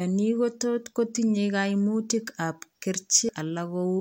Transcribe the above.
Mionik kotot kotinye kaimutic ab kercheek alak kou